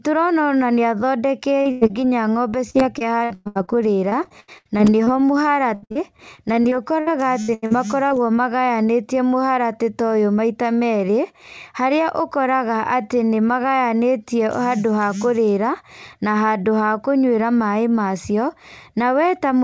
nĩtũrona ona nĩathondekeire nginya ng'ombe ciake handũ ha kũrĩra, na nĩho mũharatĩ, na nĩũkoraga atĩ nĩmakoragwo magayanĩtie mũhũratĩ ta ũyũ maita merĩ, harĩa ũkoraga atĩ nĩmagayanĩtie handũ ha kũrĩra, na handũ ha kũnyuĩra maĩ macio, na we ta